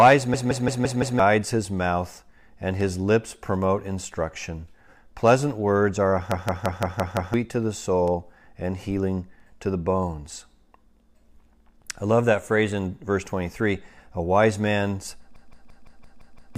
wise guides his mouth, and his lips promote instruction. Pleasant words are a sweet to the soul and healing to the bones. I love that phrase in verse 23 a wise man's